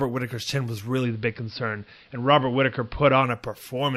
Whitaker's chin was really the big concern, and Robert Whitaker put on a performance,